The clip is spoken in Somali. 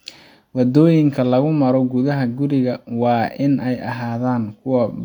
Waddooyinka lagu maro gudaha guriga waa in ay ahaadaan furan oo